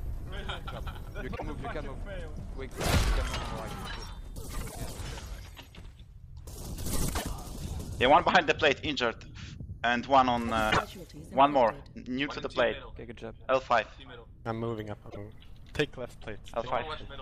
Really? you can move, you can move. Wait, you can move Yeah, one behind the plate, injured. And one on, uh, one more, new to the plate. Okay, good job. L5. I'm moving up, I'm moving. Take left plate. L5. Watch middle,